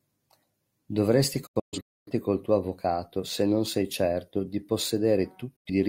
Dovresti consultarti col tuo avvocato se non sei certo di possedere tutti